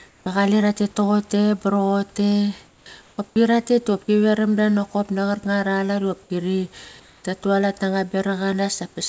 ba qale ratet toqote bar roqote. Qopki ratet toqopki veram da nokop na qarkanga ara lat i qopki ri tatualat nanga beraq anas daposa